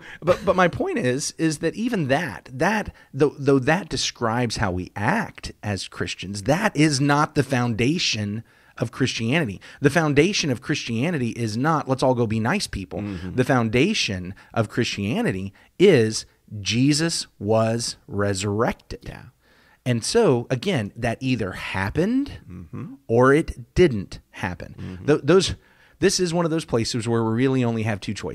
but but my point is is that even that that though though that describes how we act as Christians, that is not the foundation of Christianity. The foundation of Christianity is not let's all go be nice people. Mm-hmm. The foundation of Christianity is Jesus was resurrected. Yeah. And so, again, that either happened mm-hmm. or it didn't happen. Mm-hmm. Th- those this is one of those places where we really only have two